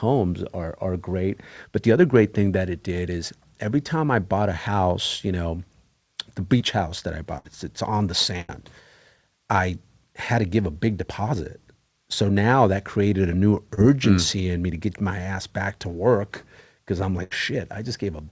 homes are, are great but the other great thing that it did is every time i bought a house you know the beach house that i bought it's, it's on the sand i had to give a big deposit so now that created a new mm. urgency mm. in me to get my ass back to work because I'm like, shit, I just gave a